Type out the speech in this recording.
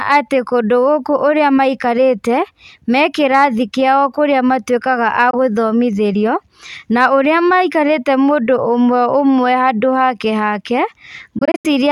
atĩ kũndũ kũrĩa maikarĩte, me kĩrathi kĩao kũrĩa matuĩkaga agũthomothĩrio na ũrĩa maikarĩte mũndũ ũmwe ũmwe, handũ hake hake, ngwĩciria